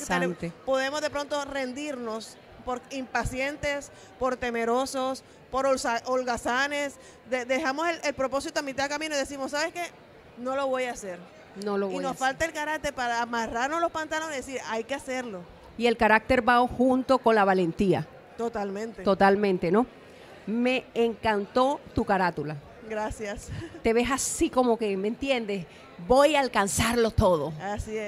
carácter podemos de pronto rendirnos por impacientes, por temerosos, por holgazanes. dejamos el, propósito a mitad de camino y decimos, ¿sabes qué? No lo voy a hacer. No lo voy y nos falta el carácter para amarrarnos los pantalones y decir, hay que hacerlo. Y el carácter va junto con la valentía. Totalmente. Totalmente, ¿no? Me encantó tu carátula. Gracias. Te ves así como que, ¿me entiendes? Voy a alcanzarlo todo. Así es.